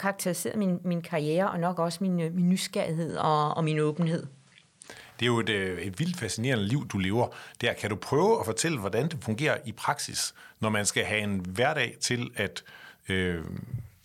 karakterisere min, min karriere, og nok også min, øh, min nysgerrighed og, og min åbenhed. Det er jo et, øh, et vildt fascinerende liv, du lever. Der kan du prøve at fortælle, hvordan det fungerer i praksis, når man skal have en hverdag til at øh,